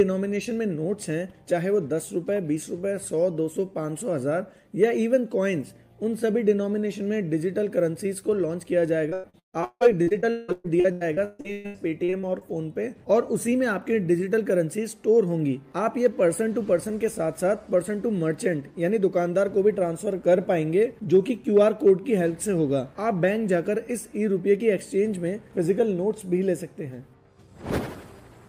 denomination में notes हैं चाहे वो दस रुपए बीस रुपए सौ दो सौ पांच सौ हजार या इवन कॉइन्स उन सभी डिनोमिनेशन में डिजिटल करेंसीज को लॉन्च किया जाएगा आपको एक डिजिटल वॉलेट दिया जाएगा सेम एस पेटीएम और फोन पे और उसी में आपकी डिजिटल करेंसी स्टोर होंगी आप ये पर्सन टू पर्सन के साथ साथ पर्सन टू मर्चेंट यानी दुकानदार को भी ट्रांसफर कर पाएंगे जो कि आर कोड की हेल्प से होगा आप बैंक जाकर इस ई रुपये की एक्सचेंज में फिजिकल नोट्स भी ले सकते हैं